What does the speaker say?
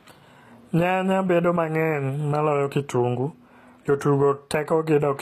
Nyanya bedo mang'eny maloyo kitungu, jotugo teko gi dok